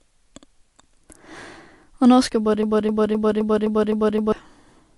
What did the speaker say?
Og nå skal både